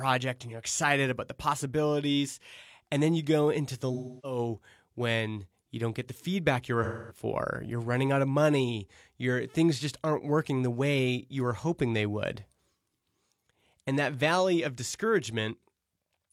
project and you're excited about the possibilities, and then you go into the low when you don't get the feedback you were for, you're running out of money, your things just aren't working the way you were hoping they would. And that valley of discouragement